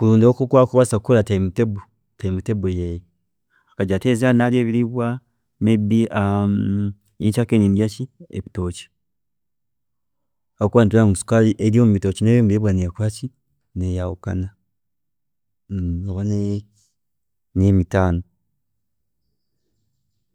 nikureeba ngu yakora time table yeeye, kureeba ngu eriizooba narya ebiriibwa nyenkyakare ninza kurya ki ebitookye habwokuba nitureeba ngu sukaari erikuba eri omubinyoobwa nebitookye neyahukana, oba neyomutaano